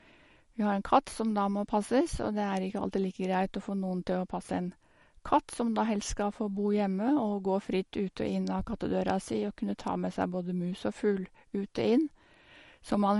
Vi har en katt som da må passes, og det er ikke alltid like greit å få noen til å passe en katt som da helst skal få bo hjemme og gå fritt ut og inn av kattedøra si og kunne ta med seg både mus og fugl ut og inn som han